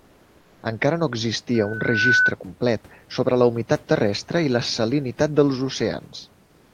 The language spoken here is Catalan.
Encara no existia un registre complet sobre la humitat terrestre i la salinitat dels oceans.